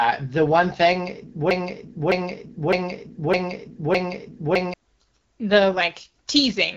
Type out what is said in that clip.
the one thing, what The like teasing